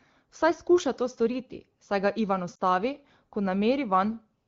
Vsaj skuša to storiti, saj ga Ivan ustavi, ko nameri vanj